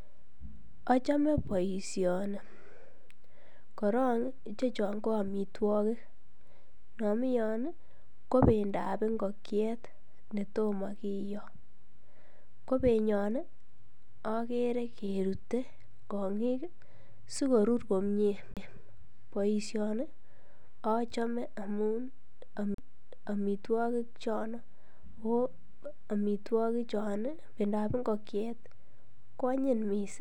Achame boisioni korong ii ichechaan ko amitwagiik, mamii Yoon ii ko bendo ab ingokekiet ne tomah kityoi ko benyaan agere kerutee sikorur komyei boisioni Achame amun amitwagiik choon ii bendo ab ingokekiet ii ko anyiiny missing.